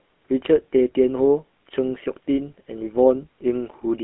Richard Tay Tian Hoe Chng Seok Tin and Yvonne Ng Uhde